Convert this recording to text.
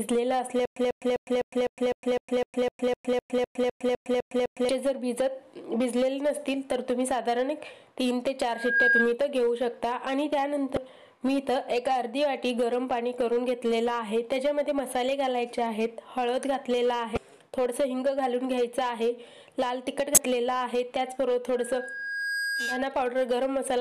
भिजलेलं असल्यामुळे तुमचे जर भिजत भिजलेले नसतील तर तुम्ही साधारण एक तीन ते चार शिट्ट्या तुम्ही इथं घेऊ शकता आणि त्यानंतर मी इथं एक अर्धी वाटी गरम पाणी करून घेतलेलं आहे त्याच्यामध्ये मसाले घालायचे आहेत हळद घातलेला आहे थोडंसं हिंग घालून घ्यायचं आहे लाल तिखट घातलेलं आहे त्याचबरोबर थोडंसं धना पावडर गरम मसाला